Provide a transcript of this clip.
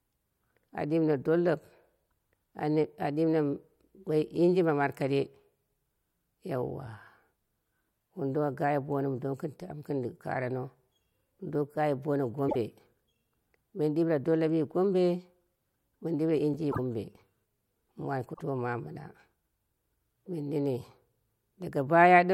a ɗinno donlop, a ɗinno woi inji ma markaɗe yauwa wun dowa gaye bono mɨn doma gɨn kagharano wun do gaya bomo gombe mɨn ɗura donlopi gombe wun ɗura injii gombe mɨn doma mɨn nini daga baya